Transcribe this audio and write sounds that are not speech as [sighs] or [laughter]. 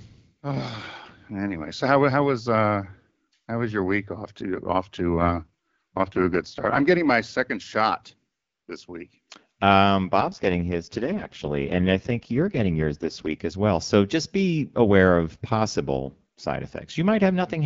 Uh, [sighs] anyway, so how how was uh how was your week off to off to uh off to a good start? I'm getting my second shot this week. Um, Bob's getting his today, actually, and I think you're getting yours this week as well. So just be aware of possible side effects. You might have nothing